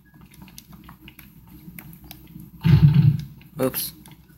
Oops.